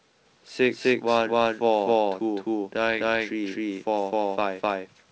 six one four two nine three four five